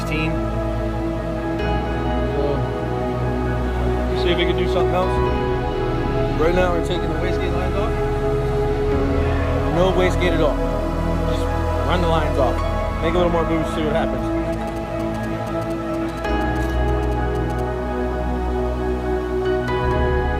see if we can do something else. Right now, we're taking the wastegate lines off. No wastegate at all. Just run the lines off. Make a little more boost, see what happens.